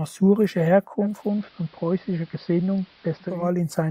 masurische Herkunft und preußische Gesinnung läßt er überall in seinen